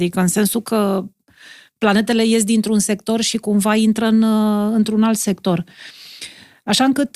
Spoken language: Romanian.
Adică în sensul că planetele ies dintr-un sector și cumva intră în, într-un alt sector. Uh, Așa încât